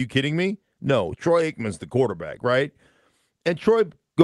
kidding me? No, Troy Aikman's the quarterback, right? And Troy